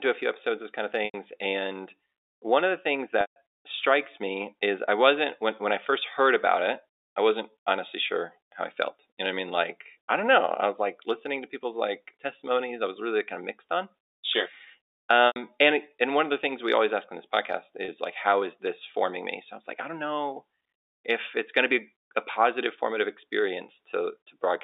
to a few episodes, those kind of things. And one of the things that strikes me is I wasn't, when, when I first heard about it, I wasn't honestly sure how I felt. You know I mean? Like, I don't know. I was like listening to people's like testimonies. I was really kind of mixed on. Sure. Um, and, and one of the things we always ask on this podcast is like, how is this forming me? So I was like, I don't know if it's going to be a positive formative experience to to broadcast